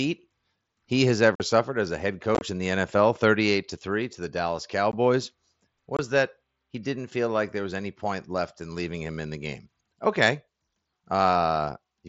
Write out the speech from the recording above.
defeat he has ever suffered as a head coach in the NFL, 38 to 3 to the Dallas Cowboys, was that he didn't feel like there was any point left in leaving him in the game. Okay. Uh, you